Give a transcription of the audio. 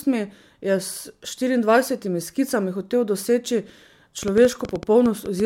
je s štiriindvajsetimi skicami hotel doseči človeško popolnost